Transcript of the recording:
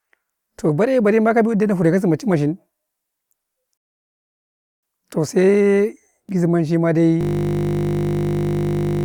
toh bare-bari ma doma na fire suka micin-micin, toh sai gizi-manci ma dai ka